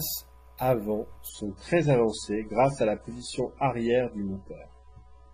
avant sont très avancées grâce à la position arrière du moteur.